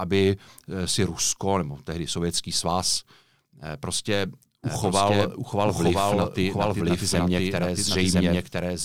aby si Rusko, nebo tehdy Sovětský svaz, prostě uchoval, uchoval vliv na ty, na, ty, na ty země, které zřejmě